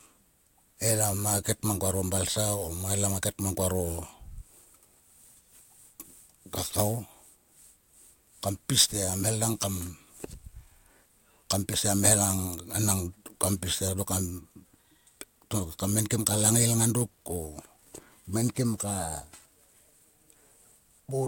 el a maket mang koaro balsa o kmel a maket mang koaro kakao. Kam pis te a mhel tang kam. kam pis te a mhelang kam. dok kam pis te dok kam enkim ka langail ngang dok o. Kmenkim ka bot